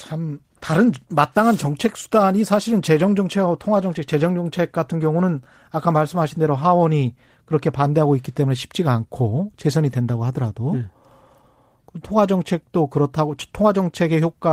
참 다른 마땅한 정책 수단이 사실은 재정 정책하고 통화 정책, 재정 정책 같은 경우는 아까 말씀하신 대로 하원이 그렇게 반대하고 있기 때문에 쉽지가 않고 재선이 된다고 하더라도 네. 통화 정책도 그렇다고 통화 정책의 효과도